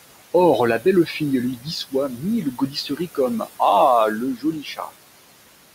Ores la belle fille luy disoyt mille gaudisseries comme :« Ha ! le ioly chaz !